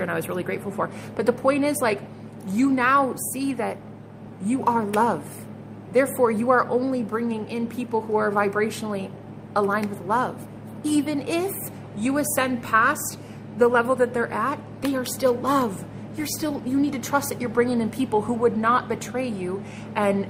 and I was really grateful for. But the point is like, you now see that you are love Therefore, you are only bringing in people who are vibrationally aligned with love. Even if you ascend past the level that they're at, they are still love. You're still, you need to trust that you're bringing in people who would not betray you and